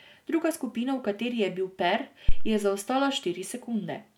Druga skupina, v kateri je bil Per, je zaostala štiri sekunde.